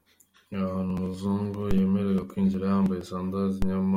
Ni ahantu umuzungu yemererwa kwinjira yambaye sandals nyamara